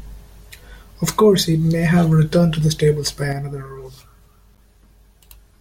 Of course, it may have returned to the stables by another road.